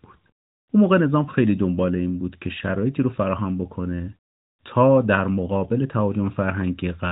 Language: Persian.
بود. اون موقع نظام خیلی دنبال این بود که شرایطی رو فراهم بکنه تا در مقابل تهاجم فرهنگی غرب